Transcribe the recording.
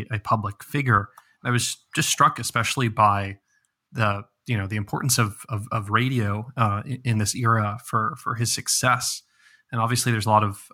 a public figure. I was just struck especially by the you know the importance of of, of radio uh, in, in, this era for for his success. And obviously, there's a lot of